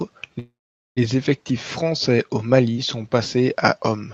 les effectifs français au Mali sont passés à hommes.